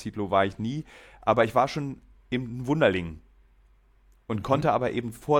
Zietlow war ich nie, aber ich war schon eben ein Wunderling und mhm. konnte aber eben vor